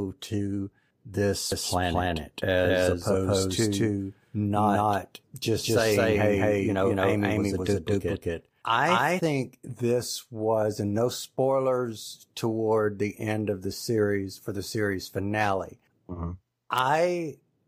to this planet as opposed to not just saying, hey, you know, Amy was a duplicate. I think this was, and no spoilers toward the end of the series for the series finale. Mm-hmm. I,